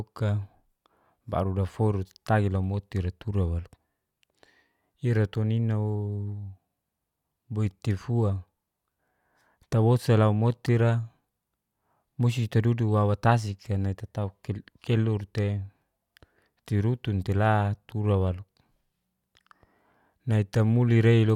loka baru daforu tatagi la moti ira tura walo. Ira to nina'o. boitifua tawosala moti ira musti tadudu wawa tasik tatau kelur tei, tirutun tei la tura wolu. Nai tamuli're